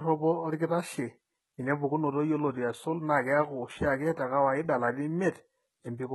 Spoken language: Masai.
Endoropo orkitashie, ninye empukunoto yioloti aisul naa keaku oshiake tekawaida ilarin imiet embikoto.